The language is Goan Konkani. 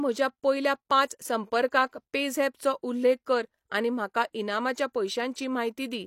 म्हज्या पयल्या पांच संपर्कांक पेझॅप चो उल्लेख कर आनी म्हाका इनामाच्या पयशांची म्हायती दी.